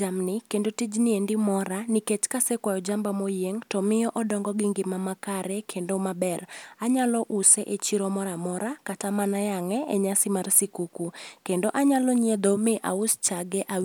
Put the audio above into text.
jamni, kendo tijni endi mora nikech kasekwayo jamba moyieng' to miyo odongo gi ngima ma kare kendo maber. Anyalo use e chiro mora amora kata mana yang'e e nyasi mar sikuku, kendo anyalo nyiedho mi aus chage